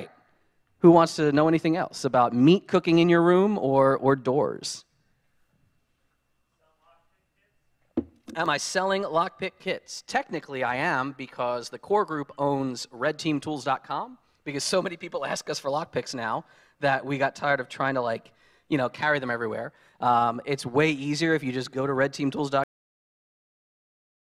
Who wants to know anything else about meat cooking in your room or or doors? Am I selling lockpick kits? Technically, I am because the core group owns redteamtools.com because so many people ask us for lockpicks now that we got tired of trying to like you know carry them everywhere. Um, it's way easier if you just go to redteamtools.com. and